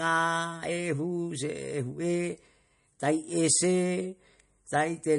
ehu se, ehu'e, tai ese, tai